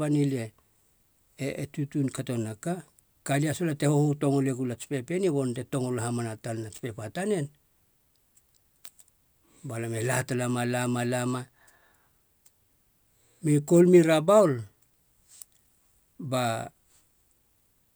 banei lie e tutun kato nena ka, kalia salena te höhö tongole gula ts’pepe ni ba nonei te tongolo hamana talena ts’pepa tanen. Balam e la tala muma la muma la muma, mi koul mi rabaul ba